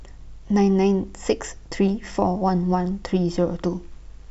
nine nine six three four one one three Zero two